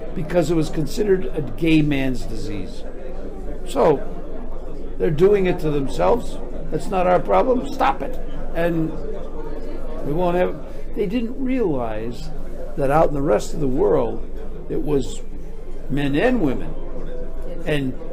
because it was considered a gay man's disease. So they're doing it to themselves. That's not our problem. Stop it. And we won't have. They didn't realize that out in the rest of the world, it was men and women, and